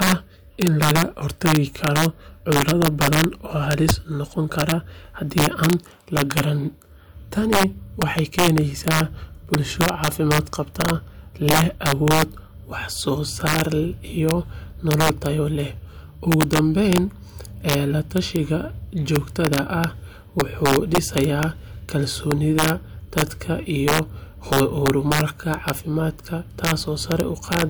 ah in laga hortago cudurro badan oo halis noqon kara hadii aan la garan. Tani waxay keenaysaa bulsho caafimaad qabta, lehna awood wax soo saar iyo nolol tayo leh. Ugu dambeyn, la-tashiga joogtada ah wuxuu dhisayaa kalsoonida dadka iyo xarumaha caafimaadka taasoo sare u